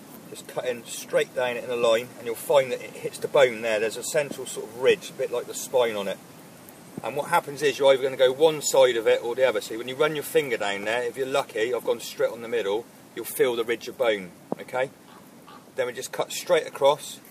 just cutting straight down it in a line and you'll find that it hits the bone there. There's a central sort of ridge, a bit like the spine on it. And what happens is you're either going to go one side of it or the other. So when you run your finger down there, if you're lucky, I've gone straight on the middle, you'll feel the ridge of bone, okay? Then we just cut straight across